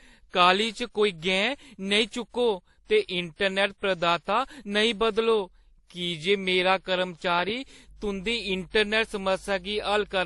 काह्‌ली च कोई गैं नेईं चुक्को ते इंटरनैट्ट प्रदाता नेईं बदलो की जे मेरा कर्मचारी तुंʼदी इंटरनैट्ट समस्या गी हल